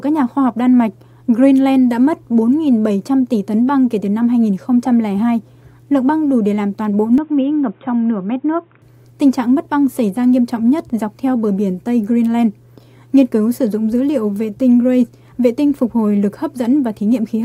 các nhà khoa học Đan Mạch, Greenland đã mất 4.700 tỷ tấn băng kể từ năm 2002. Lượng băng đủ để làm toàn bộ nước Mỹ ngập trong nửa mét nước. Tình trạng mất băng xảy ra nghiêm trọng nhất dọc theo bờ biển Tây Greenland. Nghiên cứu sử dụng dữ liệu vệ tinh GRACE vệ tinh phục hồi lực hấp dẫn và thí nghiệm khí